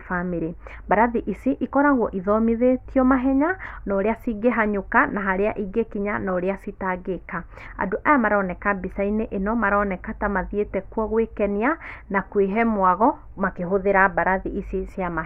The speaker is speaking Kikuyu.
makĩbamĩrĩ. Mbarathi ici ikoragwo ĩthomithĩtio mahenya na ũria cingĩhanyũka na harĩa ĩngĩkinya na ũrĩa citangĩka. Andũ aya maroneka mbicainĩ ĩno maroneka ta mathiĩte kuo gwĩkenia na kwĩhe mwago makĩhũthĩra mbarathi ici cia